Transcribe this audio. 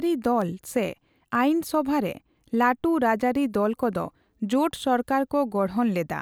ᱟᱨᱤ ᱫᱚᱞ ᱥᱮ ᱟᱭᱤᱱ ᱥᱚᱵᱷᱟ ᱨᱮ ᱞᱟᱴᱩ ᱨᱟᱡᱽᱟᱹᱨᱤ ᱫᱚᱞ ᱠᱚᱫᱚ ᱡᱳᱴ ᱥᱚᱨᱠᱟᱨ ᱠᱚ ᱜᱚᱲᱦᱚᱱ ᱞᱮᱫᱟ